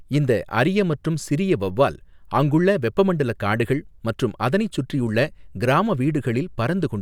இந்த அரிய மற்றும் சிறிய வெளவால் அங்குள்ள வெப்பமண்டல காடுகள் மற்றும் அதனைச் சுற்றியுள்ள கிராம வீடுகளில் பறந்து